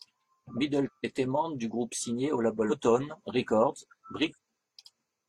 Middleton était membre du groupe signé au label Motown Records, Brik